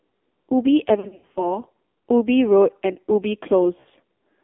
Ubi Avenue Four Ubi Road and Ubi Close